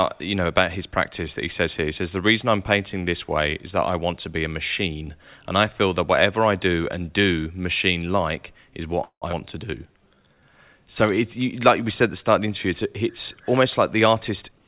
you know, about his practice that he says here. He says, "The reason I'm painting this way is that I want to be a machine, and I feel that whatever I do and do machine-like is what I want to do." So it's you, like we said at the start of the interview. It's, it's almost like the artist